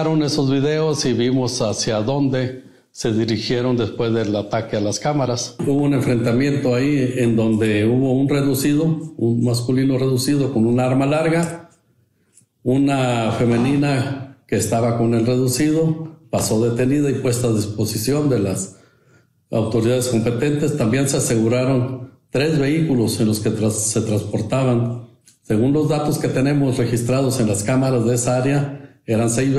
esos videos y vimos hacia dónde se dirigieron después del ataque a las cámaras. Hubo un enfrentamiento ahí en donde hubo un reducido, un masculino reducido con un arma larga, una femenina que estaba con el reducido, pasó detenida y puesta a disposición de las autoridades competentes. También se aseguraron tres vehículos en los que se transportaban. Según los datos que tenemos registrados en las cámaras de esa área, eran seis